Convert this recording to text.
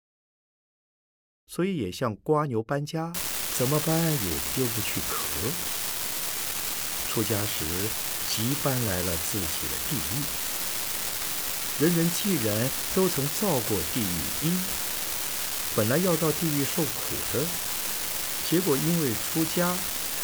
所以也像瓜牛搬家，怎么搬也丢不去壳。出家时即搬来了自己的地狱。人人既然都曾造过地狱因，本来要到地狱受苦的，结果因为出家，